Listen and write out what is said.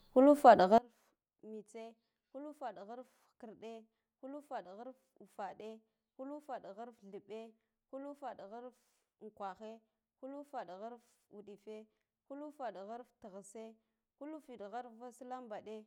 kulufadgharfmitse, kulufaɗgharfkhikirɗe, kulufaɗgharfufade, kulufaɗghaftheɓɓ, kulufaɗgharfunkwage, kulufaɗgharfuɗife, kulufaɗgharftighise, kulufaɗgharvaslambaɗe,